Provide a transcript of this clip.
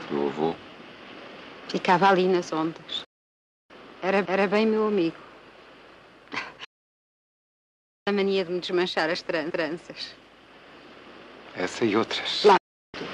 do meu avô? Ficava ali nas ondas. Era bem meu amigo. mania de me desmanchar as tranças. Essa e outras. Lá tu.